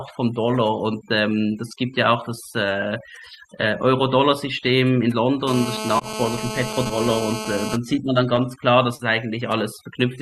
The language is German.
vom Dollar. Und ähm, das gibt ja auch das äh, äh, Euro-Dollar-System in London, das ist Nachfolger von Petrodollar. Und äh, dann sieht man dann ganz klar, dass es eigentlich alles verknüpft